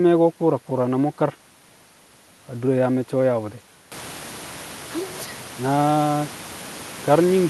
ko̱ ku̱u̱ra ku̱u̱ra na mu̱ kar, adure yaa me̱ccẹ wu̱ yaa bu̱ti̱ e̱. na kar nyi̱